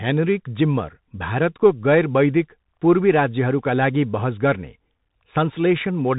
Heinrich Zimmer भारतको गैर वैदिक पूर्वी राज्यहरूका लागि बहस गर्ने संश्लेषण